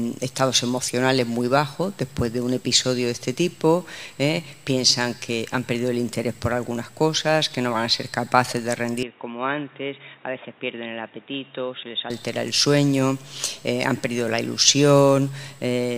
estados emocionales muy bajos después de un episodio de este tipo, piensan que han perdido el interés por algunas cosas, que no van a ser capaces de rendir como antes, a veces pierden el apetito, se les altera el sueño, han perdido la ilusión, la